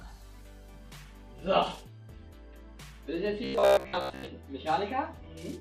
So. Wir sind jetzt hier beim Kfz-Mechaniker. Mhm.